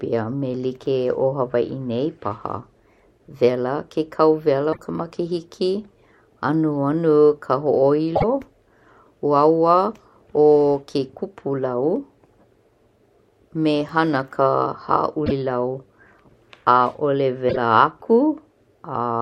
like me Hawaiʻi nei paha. Wela ke kauwela ka makahiki, anuanu ka hoʻoilo, auaua ke kupulau, me hana ka haʻule lau ʻaʻole wela aku,a